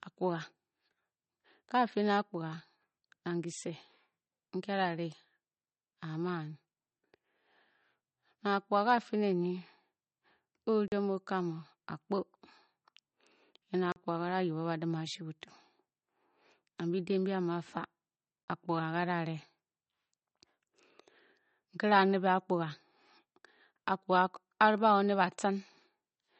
ke a-fii ne a kpuga nang kise nki a-da ri a-a man nang akpuga nyi a-fei ne nyi, o-oruom okam o, akpo ke na akpuga ke ba da yip o badim ashibutui nang bide mbi a-mii a-fa, akpuga nyi ke da-re, nkere a-nibe akpuga akpuga a-ri be o ne batun